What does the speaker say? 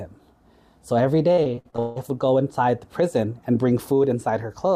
him. So every day, the wife would go inside the prison and bring food inside her